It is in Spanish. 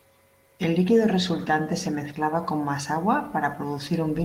El líquido resultante se mezclaba con más agua para producir un